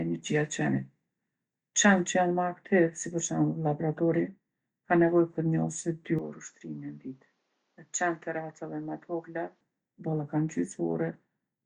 energjia e qenit. Qentë që jon ma aktivë, si për shemull llabradori, kanë nevojë per njo ose dy orë ushtrime n'ditë. E qentë e racave ma t'vogla boll e kanë gjysë ore